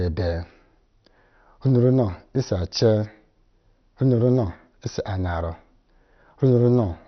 abɛɛ, runo runɔ ɔsɔ̄ acɛɛ, runo runɔ